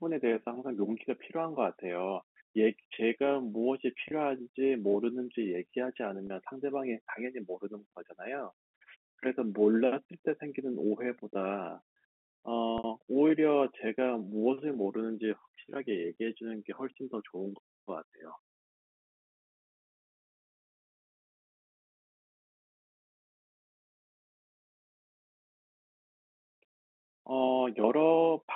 부분에 대해서 항상 용기가 필요한 것 같아요. 예, 제가 무엇이 필요한지 모르는지 얘기하지 않으면 상대방이 당연히 모르는 거잖아요. 그래서 몰랐을 때 생기는 오해보다, 어, 오히려 제가 무엇을 모르는지 확실하게 얘기해 주는 게 훨씬 더 좋은 것 같아요. 어, 여러